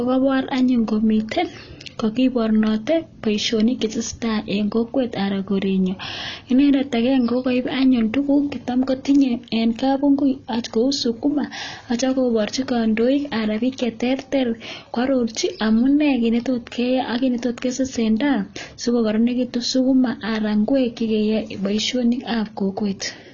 kokabar anyun komiten kakibarunate Baishonik chetesetai en kokwet anan korenyun inendet agenge kokaib anyun tuguk chetam kotinye en kabungui Kou sukuma akitya kobarchi kandoik anan bik cheterter kwarorchi amune kit netot keyai ak kit netot ketesentai sikokaranikitun sukuma anan ingwek Baishonik ab kokwet